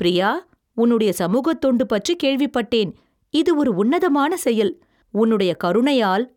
பிரியா, உன்னுடைய சமூகத் தொண்டு பற்றி கேள்விப்பட்டேன். இது ஒரு உன்னதமான செயல், உன்னுடைய கருணையால்